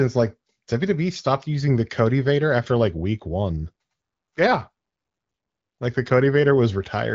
since like WWE stopped using the Cody Vader after like week one. Yeah. Like the Cody Vader was retired